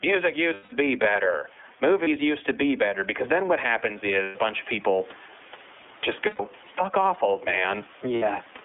music used be better, movies used to be better because then what happens is bunch of people just go fuck off old man. Yeah.